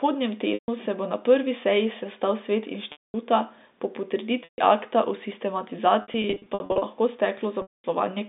prihodnjem tednu se bo na prvi seji sestal svet inštituta, po potrditvi akta o sistemizaciji pa bo lahko steklo zaposlovanje